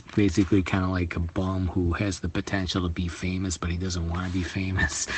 basically kind of like a bum who has the potential to be famous, but he doesn't want to be famous.